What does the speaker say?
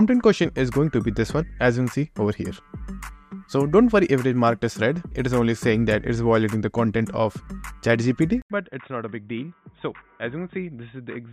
in question is going to be this one as you can see over here. So don't worry if it is marked as red, it is only saying that it is violating the content of ChatGPT, but it's not a big deal. So as you can see, this is the